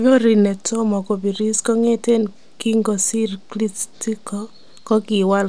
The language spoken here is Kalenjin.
Fury netomo kobiriis kongeten kinkosiir Klitschko kokiwaal